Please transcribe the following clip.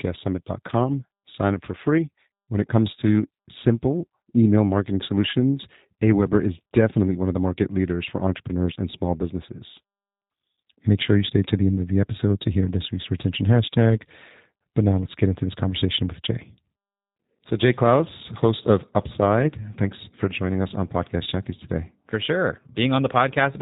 beyondthepodcastsummit.com, sign up for free. When it comes to simple email marketing solutions, AWeber is definitely one of the market leaders for entrepreneurs and small businesses. Make sure you stay to the end of the episode to hear this week's retention hashtag. But now let's get into this conversation with Jay. So, Jay Clouse, host of Upside, thanks for joining us on Podcast Junkies today. For sure. Being on the podcast